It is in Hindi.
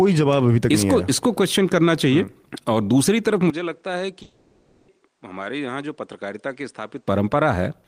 कोई जवाब अभी तक इसको नहीं है। इसको क्वेश्चन करना चाहिए हम्म। और दूसरी तरफ मुझे लगता है कि हमारे यहाँ जो पत्रकारिता की स्थापित परंपरा है